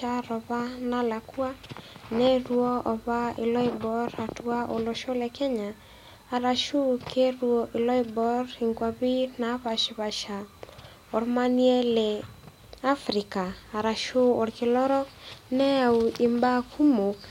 rishat apa naalakwa, neetwo opa iloibor atua olosho le Kenya, arashu keetuo iloibor inkwapi naapashipasha, olmanie le africa arashu oolkila orok, neau imbaa kumok